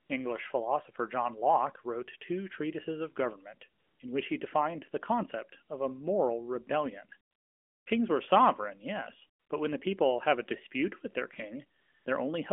English philosopher John Locke wrote two treatises of government, in which he defined the concept of a moral rebellion. Kings were sovereign, yes, but when the people have a dispute with their king, their only